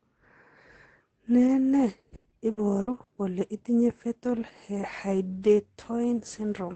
Ne ne iporu kole itinye Fetal hydantoin syndrome?